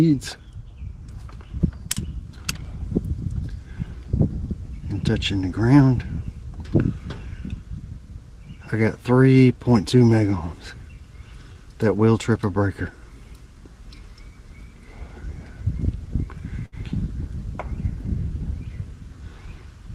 leads. And touching the ground. I got 3.2 megohms that will trip a breaker.